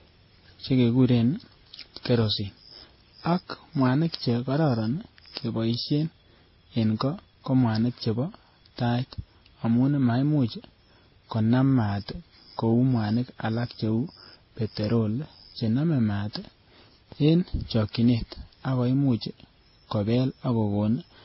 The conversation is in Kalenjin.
Che Ke kuren kerosene ak mwanik Che kororon keboisien en goo ko mwanik chebo Tait amun maimuch Konam maat kou mwanik alak cheu petrol chenome maat en chokyinet ak koimuch kobel ak kokon